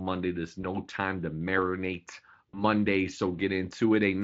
Monday, this No Time to Marinate Monday. So get into it. Ain't